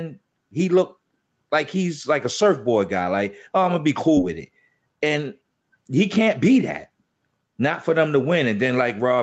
he look like he's like a surfboard guy. Like oh, I'm gonna be cool with it, and he can't be that. Not for them to win. And then, like Rob